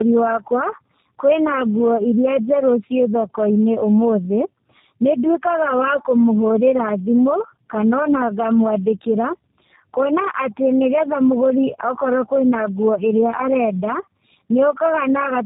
wakwa kwĩna nguo iria njerũ ci thokoinĩ ũmũthĩ, nĩndũĩkaga wa kũmũhũrĩra thimũ kana ona ngamwandĩkĩra, kũona atĩ nĩgetha mũgũri okorwo kwĩna nguo irĩa arenda nĩokaga nagatũika